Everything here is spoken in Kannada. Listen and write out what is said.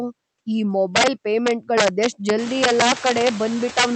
ಈ ಮೊಬೈಲ್ ಪೇಮೆಂಟ್ಗಳ್ ಅದೆಷ್ಟ್‌ ಜಲ್ದಿ ಯೆಲ್ಲಾ ಕಡೆ ಬಂದ್ಬಿಟಾವ್